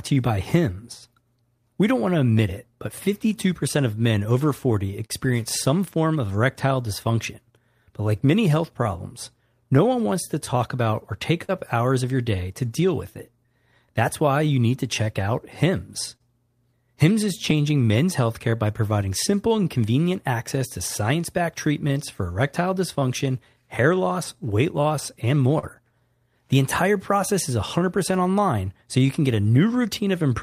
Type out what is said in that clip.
to you by hims we don't want to admit it but 52% of men over 40 experience some form of erectile dysfunction but like many health problems no one wants to talk about or take up hours of your day to deal with it that's why you need to check out HIMS. HIMS is changing men's healthcare by providing simple and convenient access to science backed treatments for erectile dysfunction, hair loss, weight loss, and more. The entire process is 100% online, so you can get a new routine of